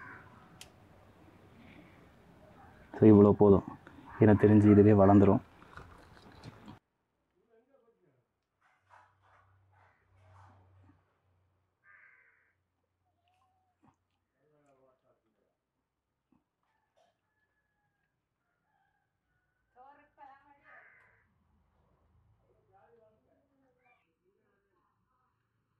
so இவ்வளோ போதும் எனக்கு தெரிஞ்சு இதுவே வளர்ந்துடும்